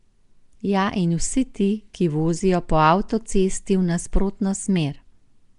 Ja in vsi ti, ki vozijo po avtocesti v nasprotno smer.